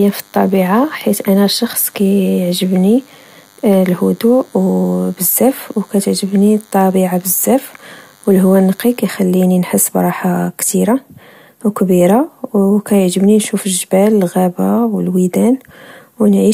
في الطبيعة، حيت أنا شخص كيعجبني الهدوء وبزاف. كتعجبني الطبيعة بزاف، والهوا النقي كيخليني نحس براحة كتيرة و كبيرة. وكعحبني نشوف الجبال، الغابة، والويدان، ونعيش